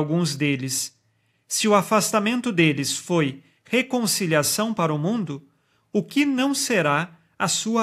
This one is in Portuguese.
alguns deles. Se o afastamento deles foi reconciliação para o mundo, o que não será a sua